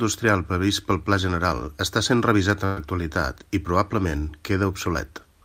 industrial previst pel Pla General està sent revisat en l'actualitat i, probablement, quede obsolet.